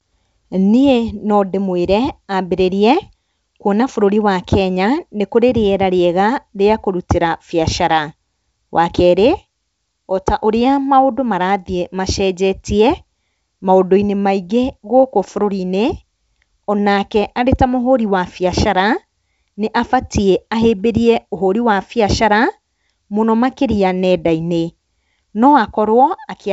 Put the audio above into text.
Niĩ nondĩmwĩre ambĩrĩrie kuona bũrũri wa Kenya nĩ kũrĩ rĩera rĩega rĩa kũrutĩra biacara. Wakere otaũrĩa maũndũ marathiĩ macenjetie maũndũ -inĩ Maingĩ gũkũ bũrũri -inĩ onake arĩ ta mũhũri wa biacara nĩ abatie ahĩmbĩrie ũhũri wa biacara mũno makĩria nenda -inĩ no akorwo